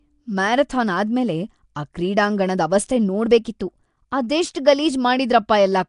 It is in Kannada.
ಮ್ಯಾರಥಾನ್ ಆದ್ಮೇಲೆ ಆ ಕ್ರೀಡಾಂಗಣದ್ ಅವಸ್ಥೆ ನೋಡ್ಬೇಕಿತ್ತು, ಅದೆಷ್ಟ್ ಗಲೀಜ್‌ ಮಾಡಿದ್ರಪ ಎಲ್ಲಾ